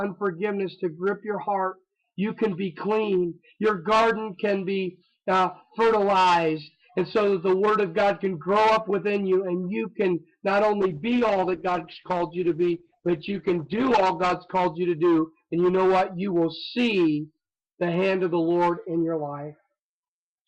unforgiveness to grip your heart, you can be clean. Your garden can be uh, fertilized. And so that the Word of God can grow up within you and you can not only be all that God's called you to be, but you can do all God's called you to do and you know what? You will see the hand of the Lord in your life.